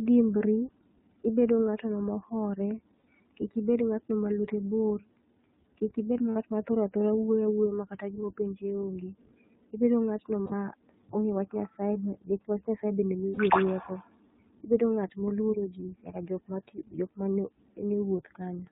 Idimbori, ibedo ng'ato ng'ama ohore. Kik ibed ng'atno ma lwete bor. Kik ibed ng'atno mathoro athora wuoyo makata gima openje onge. Ibedo ng'atno ma ong'eyo wach nyasaye nikech wach nyasaye bende miyo ji rieko. Ibedo ng'at ma oluoro ji nyaka jok manie wuoth kany.